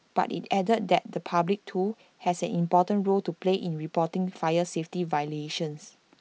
but IT added that the public too has an important role to play in reporting fire safety violations